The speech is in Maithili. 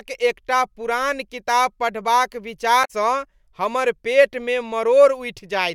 एकटा पुरान किताब पढ़बाक विचारसँ हमर पेटमे मरोड़ उठि जायत